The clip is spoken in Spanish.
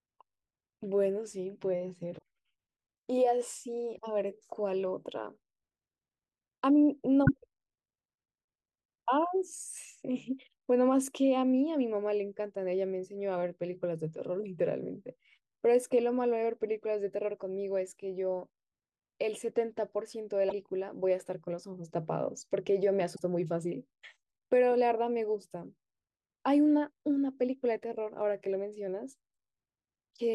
bueno, sí, puede ser. Y así, a ver, ¿cuál otra? A mí no Ah, sí. Bueno, más que a mí, a mi mamá le encantan. Ella me enseñó a ver películas de terror, literalmente. Pero es que lo malo de ver películas de terror conmigo es que yo, el 70% de la película, voy a estar con los ojos tapados, porque yo me asusto muy fácil. Pero la verdad me gusta. Hay una, una película de terror, ahora que lo mencionas, que